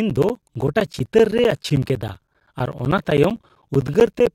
ᱵᱤᱱ ᱫᱚ ᱜᱚᱴᱟ ᱪᱤᱛᱟᱹᱨ ᱨᱮᱭ ᱟᱹᱪᱷᱤᱢ ᱠᱮᱫᱟ ᱟᱨ ᱚᱱᱟ ᱛᱟᱭᱚᱢ ᱩᱫᱜᱟᱹᱨᱛᱮ